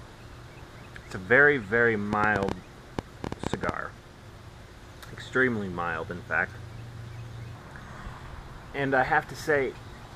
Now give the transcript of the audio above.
It's a very, very mild cigar. Extremely mild, in fact and I have to say,